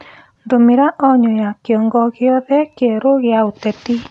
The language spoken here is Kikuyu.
ndũmĩra onyo ya kĩongo giothe kieru gia uteti